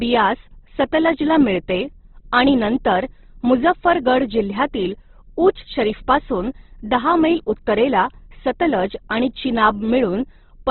बियास सतलजला मिळते आणि नंतर मुझफ्फरगढ जिल्ह्यातील उच शरीफपासून दहा मैल उत्तरेला सतलज आणि चिनाब मिळून